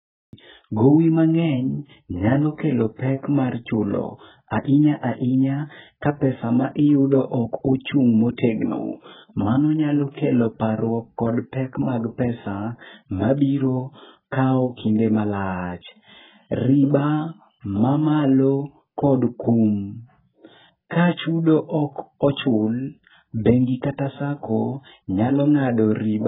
gowi, gowi mang'eny nyalo kelo pek mar chulo ahinya ahinya ka pesa ma iyudo ok ochung' motegno. Mano nyalo kelo parruok kod pek mag pesa mabiro kawo kinde malach. Riba mamalo kod kum. Ka chudo ok ochul, bengi kata sako nyalo ng'ado riba